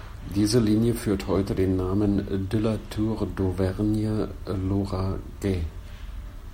Diese Linie führt heute den Namen "de La Tour d'Auvergne-Lauraguais".